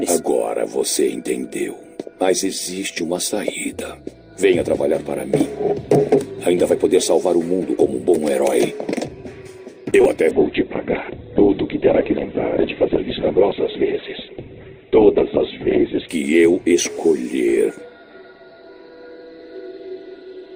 Agora você entendeu. Mas existe uma saída. Venha trabalhar para mim. Ainda vai poder salvar o mundo como um bom herói. Eu até vou te pagar tudo que terá que lembrar é de fazer vista grossa às vezes. Todas as vezes que eu escolher.